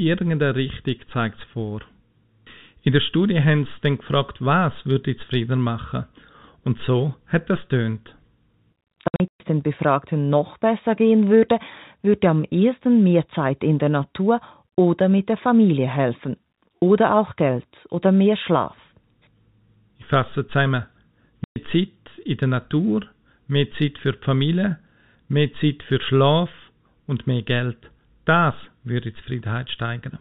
irgendeine Richtung zeigt es vor. In der Studie haben sie dann gefragt, was würde ich zufrieden machen. Und so hat das tönt. Damit es den Befragten noch besser gehen würde, würde am ehesten mehr Zeit in der Natur oder mit der Familie helfen. Oder auch Geld oder mehr Schlaf. Ich fasse zusammen. Mehr Zeit in der Natur, mehr Zeit für die Familie, mehr Zeit für Schlaf und mehr Geld. Das würde die Zufriedenheit steigern.